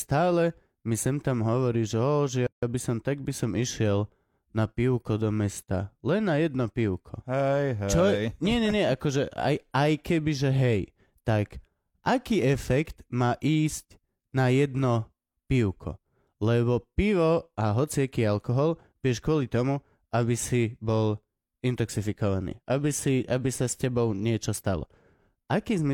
stále mi sem tam hovorí, že, o, že ja by som tak by som išiel na pivko do mesta. Len na jedno pivko. Hej, hej. Čo, nie, nie, nie, akože aj, aj keby, že hej, tak aký efekt má ísť na jedno pivko? Lebo pivo a hociaký alkohol piješ kvôli tomu, aby si bol intoxifikovaný. Aby, si, aby sa s tebou niečo stalo. Aký